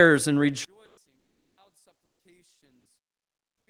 and rejoicings and loud supplications. We don't